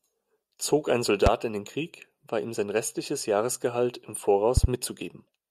Zog ein Soldat in den Krieg, war ihm sein restliches Jahresgehalt im Voraus mitzugeben.